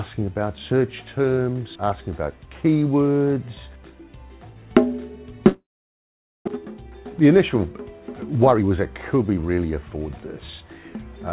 asking about search terms, asking about keywords. The initial worry was that could we really afford this?